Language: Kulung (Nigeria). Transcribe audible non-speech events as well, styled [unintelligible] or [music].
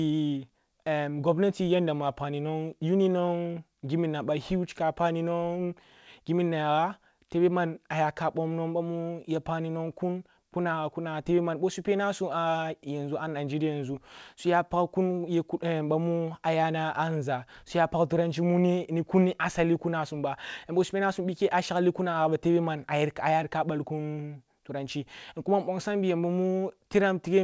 gouenati muwa pagni nwong, yuni nwong [hesitation] ba huge ka pagni nwong giminana yagha tebe man, ayaka bom numb bamu ya pagni nwong kun-kunaga-kunaga tebe man ъo su penasum a yamzu a nigeria yanzu suya pag kun [unintelligible] bamu aya nza, suya pag turanchi muniye ni kun ni asale kuna sumba ъosu penasum ъike a shaglee kumaga ba tebe man ayer-ayar ka balkun turanchi, kuma nъongsam bi yamba mutram tighe